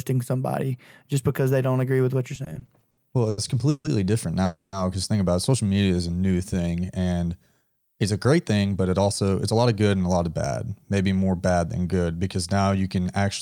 somebody just because they don't agree with what you're saying. Well, it's completely different now because think about it, social media is a new thing and it's a great thing, but it also it's a lot of good and a lot of bad. Maybe more bad than good because now you can actually